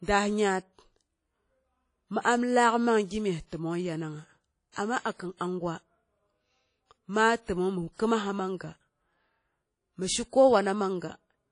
Daah nyaat mi an laak man ginyes məi təmong yanangnga. Amma a kin angwa ma tənong mi acɨmaha man ga mi shi kowana manga